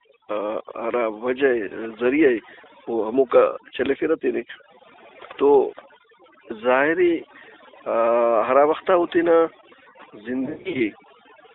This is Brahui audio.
ہرا وجہ اے ذریعہ اے۔ او ہموک آ چلیفِرہ تینے۔ تو ظاہر اے ہراوخت آ او تینا زندگی ئے